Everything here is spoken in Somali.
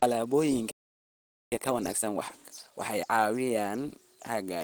Alaabooyinka ka wanaagsan waxay caawiyaan